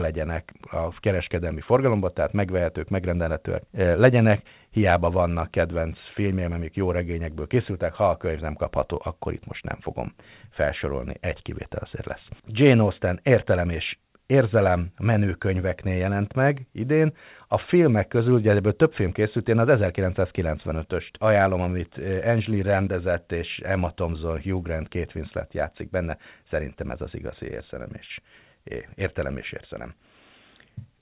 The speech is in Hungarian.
meglegyenek a kereskedelmi forgalomban, tehát megvehetők, megrendelhetőek eh, legyenek, hiába vannak kedvenc filmjeim, amik jó regényekből készültek, ha a könyv nem kapható, akkor itt most nem fogom felsorolni, egy kivétel azért lesz. Jane Austen értelem és érzelem menőkönyveknél jelent meg idén. A filmek közül, ugye ebből több film készült, én az 1995-öst ajánlom, amit eh, Angeli rendezett, és Emma Thompson, Hugh Grant, Kate Winslet játszik benne. Szerintem ez az igazi érzelem és értelem és érzelem.